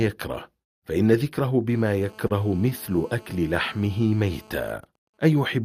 يكره فان ذكره بما يكره مثل اكل لحمه ميتا ايحب